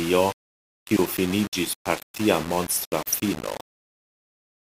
kiu finiĝis per tia monstra fino?